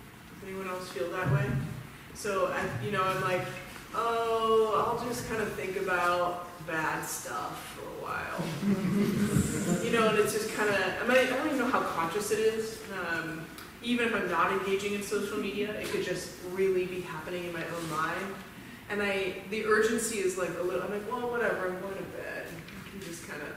Does anyone else feel that way? So, I, you know, I'm like, oh, I'll just kind of think about bad stuff for a while. you know, and it's just kind of, I, mean, I don't even know how conscious it is. Um, even if I'm not engaging in social media, it could just really be happening in my own mind. And I, the urgency is like a little, I'm like, well, whatever, I'm going to bed. I can just kind of,